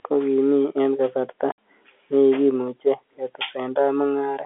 ko kimi en kasarta nekikimuche ketesendai mung'aret.